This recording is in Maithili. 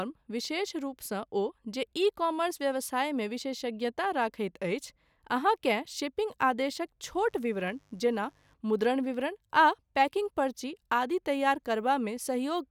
विशेषरूपसँ ओ जे ई कॉमर्स व्यवसायमे विशेषज्ञता रखैत अछि, अहाँकेँ शिपिंग आदेशक छोट विवरण, जेना मुद्रण विवरण आ पैकिंग पर्ची आदि तैयार करबामे सहयोग